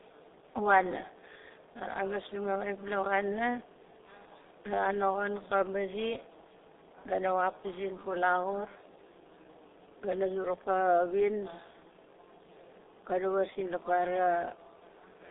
wanaa a ran ga sung a xaif la wanaa a ran a xon ka mazi ga na wapizin ku laxur ga na zuruk a win ga na wa rasin la para